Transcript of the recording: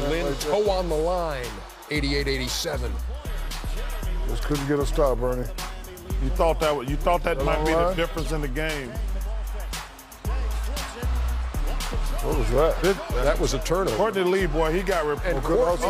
Lin, toe on the line, 88-87. Just couldn't get a stop, Ernie. You thought that you thought that, might be the difference in the game. What was that? that was a turnover. Courtney Lee, boy, he got reported. And Courtney